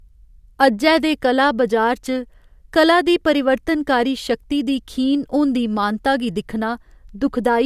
अज्जै दे कला बजार च कला दी परिवर्तनकारी शक्ति दी खीन होंदी मानता गी दिक्खना दुखदाई